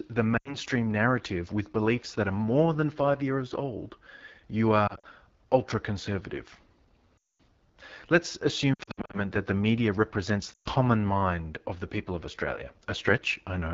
the mainstream narrative with beliefs that are more than five years old, you are ultra conservative. Let's assume for the moment that the media represents the common mind of the people of Australia. A stretch, I know.